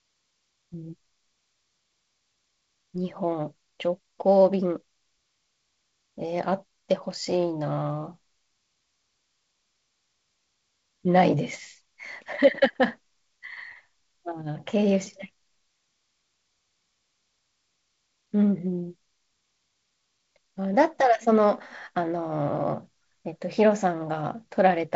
うん日本直行便、えーあってほしいな。ないです。あー、経由しない。うんうんまあだったら、その、あのーえっと、ヒロさんが取られ